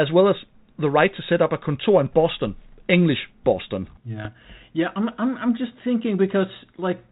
as well as the right to set up a Kontor in Boston, English Boston. Yeah. Yeah, I'm, I'm, I'm just thinking because, like,